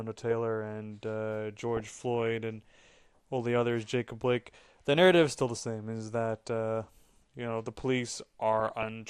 Taylor and uh, George Floyd and all the others, Jacob Blake. The narrative is still the same. Is that uh, you know the police are